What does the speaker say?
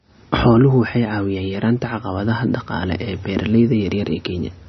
Xooluhu waxay caawiyaan yaraynta caqabadaha dhaqaale ee beeralayda yar yar ee Kenya.